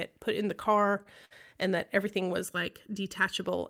get put in the car and that everything was like detachable